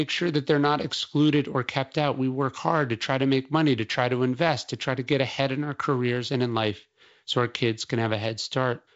sure that they're not excluded or kept out. We work hard to try to make money, to try to invest, to try to get ahead in our careers and in life so our kids can have a head start.